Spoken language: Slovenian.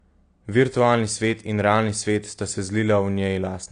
Virtualni svet in realni svet sta se zlila v njej lastnega.